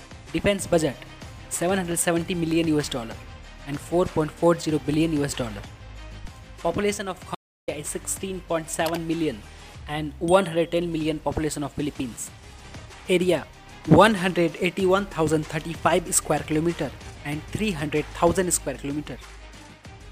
Defense budget 770 million US dollar and 4.40 billion US dollar. Population of Cambodia is 16.7 million and 110 million population of Philippines. Area 181,035 square kilometer and 300,000 square kilometer.